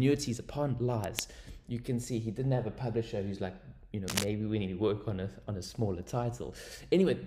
annuities upon lives. You can see he didn't have a publisher who's like, you know maybe we need to work on a on a smaller title anyway